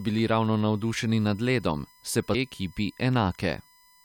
bili ravno navdušeni nad ledom, se pa ekipi enake.